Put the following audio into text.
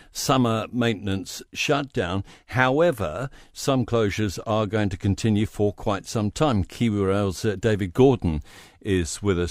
summer maintenance shutdown. However, some closures are going to continue for quite some time. KiwiRail's uh, David Gordon is with